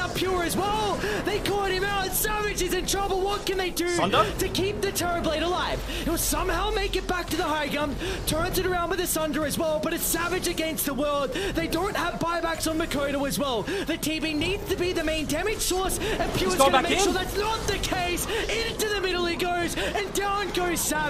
now Pure as well. They caught him out. Savage is in trouble. What can they do Sunder? to keep the Terrorblade alive? He'll somehow make it back to the high gum. Turns it around with the Sunder as well, but it's Savage against the world. They don't have buybacks on Makoto as well. The TB needs to be the main damage source, and Pure's going to make in. sure that's not the case. Into the middle he goes, and down goes Savage.